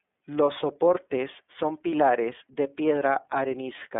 Los soportes son pilares de piedra arenisca,